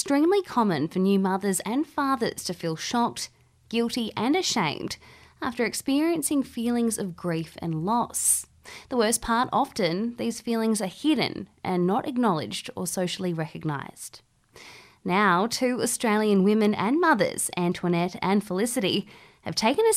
extremely common for new mothers and fathers to feel shocked, guilty, and ashamed after experiencing feelings of grief and loss. The worst part often, these feelings are hidden and not acknowledged or socially recognised. Now, two Australian women and mothers, Antoinette and Felicity, have taken a